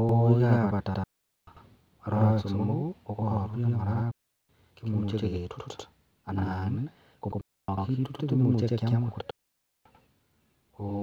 ako yekabata arawek somoku kokarurio marakwek akemuche ketut anan komakitut komuche Kiam ko